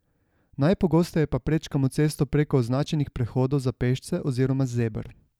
Najpogosteje pa prečkamo cesto preko označenih prehodov za pešce oziroma zeber.